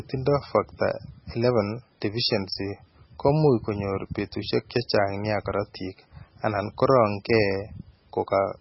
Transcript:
chetindo factor XI deficiency ko much kony'or betusiek che chang' nia korotiik anan korong' kee ko ka